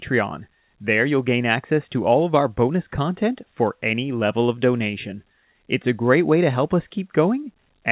Patreon? There you'll gain access to all of our bonus content for any level of donation. It's a great way to help us keep going